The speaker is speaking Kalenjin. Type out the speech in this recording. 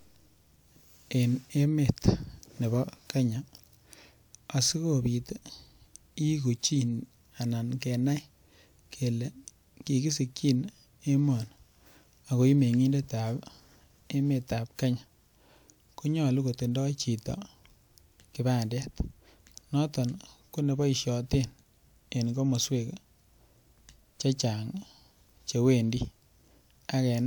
En emet nebo Kenya asikobit iiku chi anan kenai kele kikisikchin emoni ako ii meng'indetab emetab Kenya konyolu kotindoi chito kipandet noton ko neboishoten en komoswek chechang' cheawendi akenai